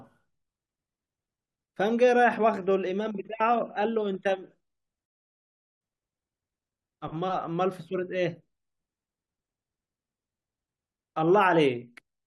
فقام جاي رايح واخده الامام بتاعه قال له انت أما- امال في سورة ايه الله عليك